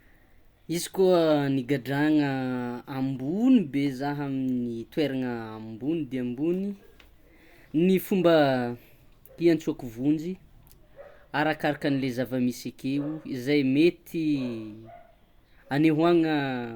Izy koa nigadrana ambony be zah amin'ny toerana ambony de ambony, ny fomba hiantsoko vonjy arakarakanle zavamisy akeo ze mety anehoagna